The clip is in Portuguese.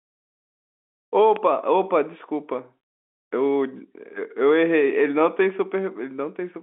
Opa, opa, desculpa. eu, eu errei. Ele não tem super, ele não tem